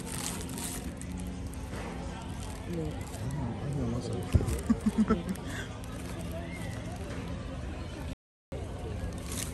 Look. I hear myself.